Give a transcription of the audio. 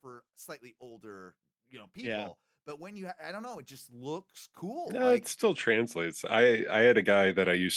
for slightly older, you know, people. Yeah. But when you, I don't know, it just looks cool. Yeah, like, it still translates. I I had a guy that I used